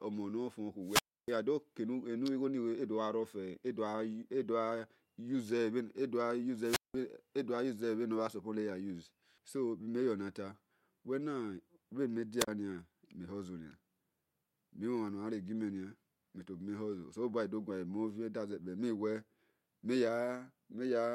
omo nor fuokhun egha dor kenighoni re edogha rough ele edogha usele bhenor kheke ne ya use bi mel yor natal so bime yor nata mheni mel bhe ni mediana mel hustlenia mi mhon mha nor ijan rie gimenia mel tobi mel hustle mel ghi wel me ghi ya